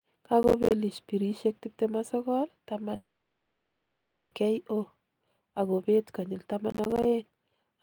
Kokobelish birishek 29,17 KO akobet konyil 12